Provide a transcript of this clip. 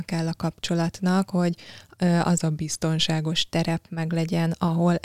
kell a kapcsolatnak, hogy ö, az a biztonságos terep meg legyen, ahol